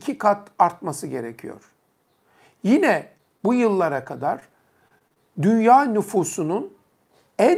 iki kat artması gerekiyor. Yine bu yıllara kadar dünya nüfusunun en